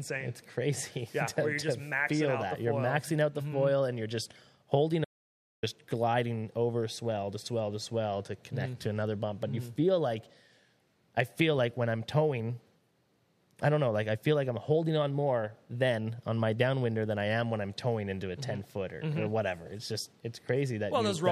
insane. It's crazy. Yeah, to, where you're just maxing out that. The foil. You're maxing out the mm-hmm. foil and you're just holding just gliding over swell to swell to swell to connect mm-hmm. to another bump. But you mm-hmm. feel like I feel like when I'm towing, I don't know, like I feel like I'm holding on more then on my downwinder than I am when I'm towing into a 10 footer mm-hmm. or mm-hmm. whatever. It's just, it's crazy that. Well, you, those